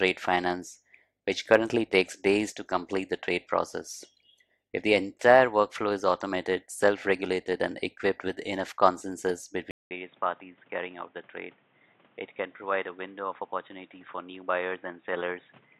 trade finance, which currently takes days to complete the trade process. If the entire workflow is automated, self-regulated, and equipped with enough consensus between various parties carrying out the trade, it can provide a window of opportunity for new buyers and sellers